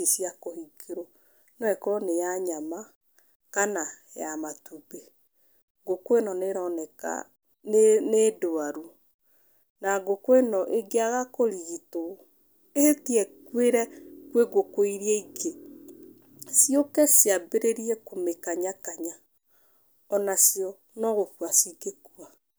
cia kũhingĩrwo. No ĩkorwo nĩ ya nyama, kana ya matumbĩ. Ngũkũ ĩno nĩĩroneka nĩ ndwaru, na ngũkũ ĩno ĩngĩaga kũrigitwo ĩhĩtie ĩkuĩre kwĩ ngũkũ iria ingĩ, ciũke ciambĩrĩrie kũmĩkanyakanya onacio no gũkua cingĩkua.